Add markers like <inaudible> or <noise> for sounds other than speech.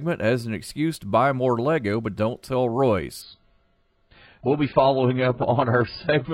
as an excuse to buy more Lego, but don't tell Royce. We'll be following up <laughs> on our segment